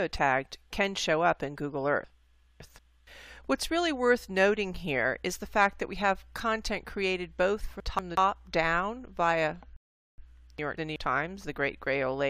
geotagged can show up in Google Earth. What's really worth noting here is the fact that we have content created both from the top down via the New York Times, the great gray old